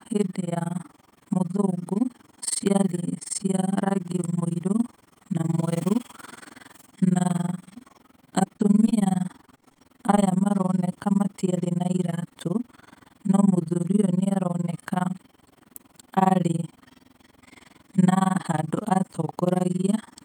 hĩndĩ ya mũthũngũ, ci arĩ cia rangi mũirũ na mwerũ na atumia aya maraoneka matiarĩ na iratũ, no mũthuri ũyũ nĩaroneka arĩ na handũ atongoragia